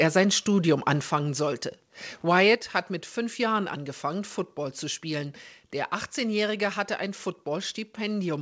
er sein Studium anfangen sollte. Wyatt hat mit fünf Jahren angefangen, Football zu spielen. Der 18-Jährige hatte ein Football-Stipendium